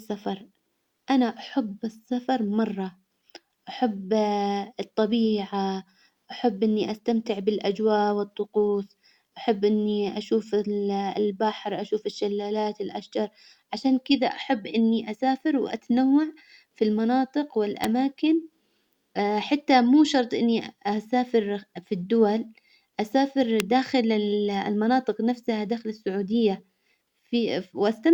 السفر، أنا أحب السفر مرة، أحب الطبيعة، أحب إني أستمتع بالأجواء والطقوس، أحب إني أشوف ال- البحر، أشوف الشلالات، الأشجار، عشان كذا أحب إني أسافر وأتنوع في المناطق والأماكن حتى مو شرط إني أسافر في الدول، أسافر داخل ال- المناطق نفسها، داخل السعودية في- وأستمتع